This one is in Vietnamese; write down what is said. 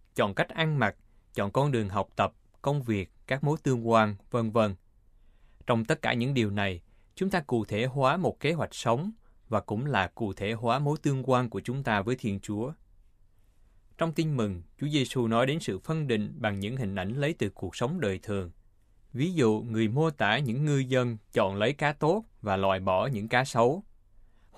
chọn cách ăn mặc, chọn con đường học tập, công việc, các mối tương quan, vân vân. Trong tất cả những điều này, chúng ta cụ thể hóa một kế hoạch sống và cũng là cụ thể hóa mối tương quan của chúng ta với Thiên Chúa. Trong tin mừng, Chúa Giêsu nói đến sự phân định bằng những hình ảnh lấy từ cuộc sống đời thường. Ví dụ, người mô tả những ngư dân chọn lấy cá tốt và loại bỏ những cá xấu.